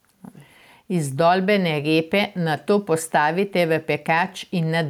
Izdolbene repe nato postavite v pekač in